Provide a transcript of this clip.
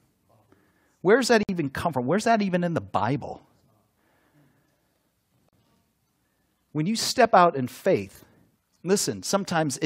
Where's that even come from? Where's that even in the Bible? When you step out in faith, listen, sometimes